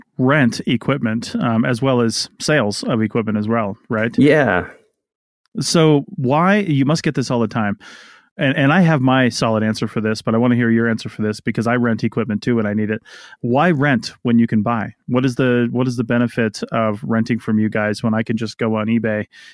rent equipment um, as well as sales of equipment as well, right? Yeah. So why you must get this all the time? and, and I have my solid answer for this, but I want to hear your answer for this because I rent equipment too and I need it. Why rent when you can buy? What is the what is the benefit of renting from you guys when I can just go on eBay